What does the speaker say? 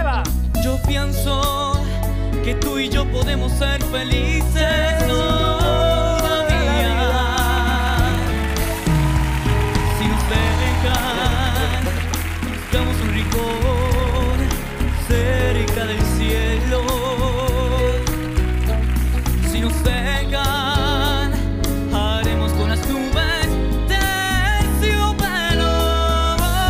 Yo pienso que tú y yo podemos ser felices.